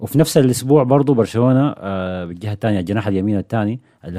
وفي نفس الاسبوع برضه برشلونه آه، بالجهه الثانيه الجناح اليمين الثاني اللي